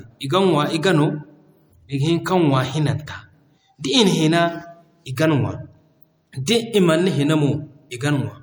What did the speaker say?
i gan ŋwa i gano,i ga hin kaŋ ŋwa i hinanta. D'i na hina, i gan ŋwa. D'i manna hina mo, i gan ŋwa.